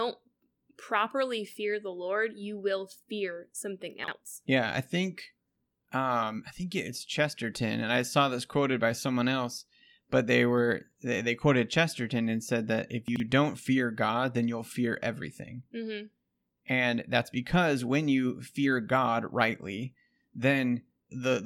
don't properly fear the Lord, you will fear something else. Yeah, I think um I think it's Chesterton and I saw this quoted by someone else, but they were they, they quoted Chesterton and said that if you don't fear God, then you'll fear everything. hmm And that's because when you fear God rightly, then the